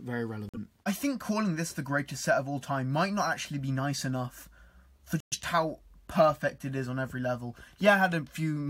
very relevant. I think calling this the greatest set of all time might not actually be nice enough for just how perfect it is on every level. Yeah, I had a few